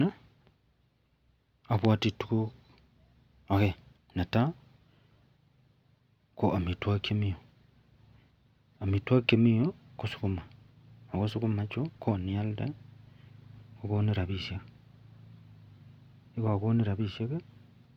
abwati tuguk aeng netaa ko amitwagik Chemiten ireyu amitwagik Chemiten Yu ko sukuma akosukuma chuton niyalde kokonin rabishek ak yekakonin rabishek